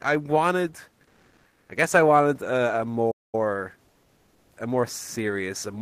I wanted, I guess, I wanted a, a more, a more serious, a